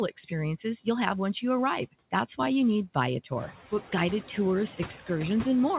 experiences you'll have once you arrive. That's why you need Viator. Book guided tours, excursions, and more